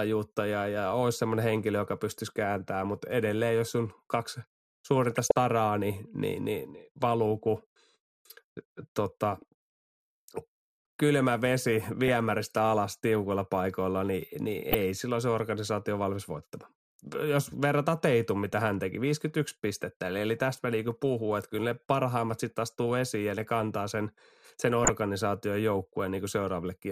johtajuutta ja, ja olisi semmoinen henkilö, joka pystyisi kääntämään, mutta edelleen jos sun kaksi suurita staraa, niin, niin, niin, niin valuu kuin tota, kylmä vesi viemäristä alas tiukoilla paikoilla, niin, niin ei silloin se organisaatio valmis voittamaan. Jos verrataan Teitun, mitä hän teki, 51 pistettä. Eli, eli tästä me niin puhuu, että kyllä ne parhaimmat sitten astuu esiin ja ne kantaa sen, sen organisaation joukkueen niin seuraaville